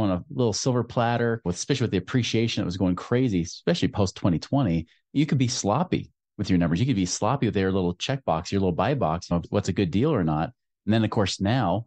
on a little silver platter, with, especially with the appreciation that was going crazy, especially post 2020. You could be sloppy with your numbers. You could be sloppy with your little checkbox, your little buy box of what's a good deal or not. And then, of course, now